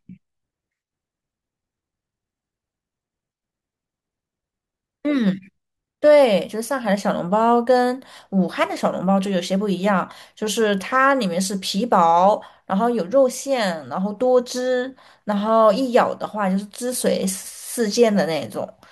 嗯，对，就是上海的小笼包跟武汉的小笼包就有些不一样，就是它里面是皮薄，然后有肉馅，然后多汁，然后一咬的话就是汁水四溅的那种，